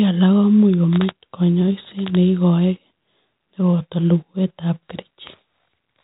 alak komuch komach konyoiset neikoekei nepoto luguetab kerichek.